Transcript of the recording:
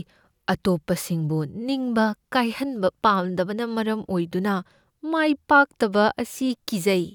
ꯑꯇꯣꯞꯄꯁꯤꯡꯕꯨ ꯅꯤꯡꯕ ꯀꯥꯏꯍꯟꯕ ꯄꯥꯝꯗꯕꯅ ꯃꯔꯝ ꯑꯣꯏꯗꯨꯅ ꯃꯥꯏ ꯄꯥꯛꯇꯕ ꯑꯁꯤ ꯀꯤꯖꯩ ꯫